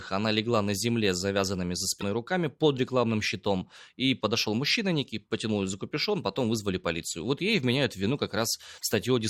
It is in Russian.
Она легла на земле с завязанными за спиной руками под рекламным щитом. И подошел мужчина некий, потянул за капюшон, потом вызвали полицию. Вот ей вменяют в вину как раз статью о